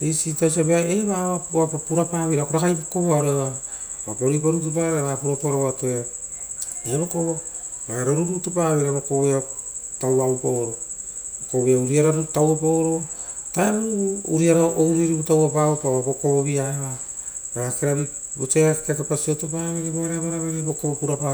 eisi ita osia eva oaia pa pura paveira ragai vokovoaro eva oapa riipa rutu area va purapaoro voia atoia, evokovo oaia roru rutu pavere vokovoia tauva oupaoro, okoroa ia uriara rutu tauva paoro, uvutarovuia ouriivivu tauva parara vokovo vi ia eva ra eakeve vi vosia vokapavere voare avara vere vokovo purapasia.